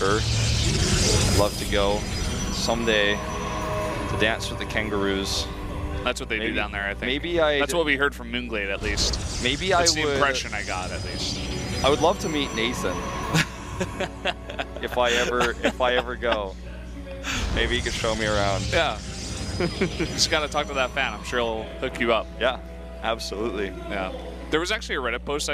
Sure. I'd love to go someday to dance with the kangaroos. That's what they maybe, do down there, I think. Maybe I. That's what we heard from Moonglade, at least. Maybe That's I. That's the uh, impression I got, at least. I would love to meet Nathan. if I ever, if I ever go, maybe he could show me around. Yeah. Just gotta talk to that fan. I'm sure he'll hook you up. Yeah. Absolutely. Yeah. There was actually a Reddit post I